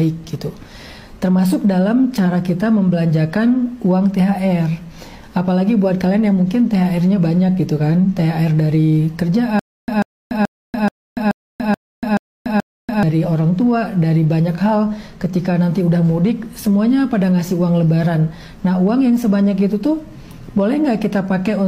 baik gitu termasuk dalam cara kita membelanjakan uang THR. Apalagi buat kalian yang mungkin THR-nya banyak gitu kan, THR dari kerjaan, dari orang tua, dari banyak hal. Ketika nanti udah mudik, semuanya pada ngasih uang lebaran. Nah, uang yang sebanyak itu tuh boleh nggak kita pakai